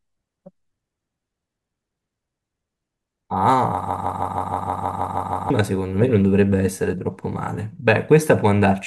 Ah, ma secondo me non dovrebbe essere troppo male. Beh, questa può andarci